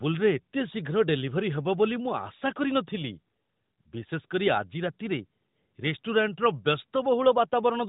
ଟେବୁଲ୍‌ରେ ଏତେ ଶୀଘ୍ର ଡେଲିଭରି ହେବ ବୋଲି ମୁଁ ଆଶା କରିନଥିଲି, ବିଶେଷ କରି ଆଜି ରାତିରେ ରେଷ୍ଟୁରାଣ୍ଟର ବ୍ୟସ୍ତବହୁଳ ବାତାବରଣ